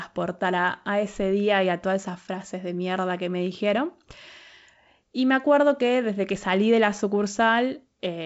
transportar a, ese día y a todas esas frases de mierda que me dijeron. Y me acuerdo que desde que salí de la sucursal, eh,